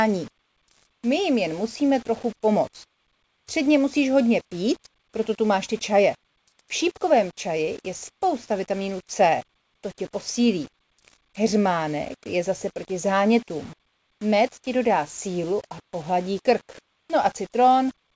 brání. My jim jen musíme trochu pomoct. Předně musíš hodně pít, proto tu máš ty čaje. V šípkovém čaji je spousta vitamínu C, to tě posílí. Heřmánek je zase proti zánětům. Med ti dodá sílu a pohladí krk. No a citron,